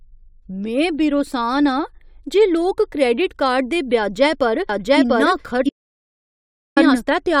में बिरोसान आं जे लोक क्रैडिट कार्ड दे ब्याजै पर इन्ना खर्च त्यार न।